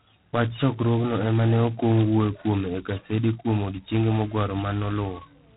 Wach chokruogno ema ne okwong wuo kuome e gasede kuom odiechienge mogwaro ma noluwo.